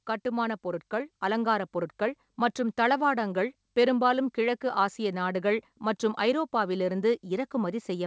கட்டுமானப் பொருட்கள், அலங்கார பொருட்கள் மற்றும் தளவாடங்கள் பெரும்பாலும் கிழக்கு ஆசிய நாடுகள் மற்றும் ஐரோப்பாவிலிருந்து இறக்குமதி